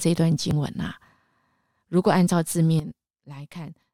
这段经文呐，如果按照字面来看，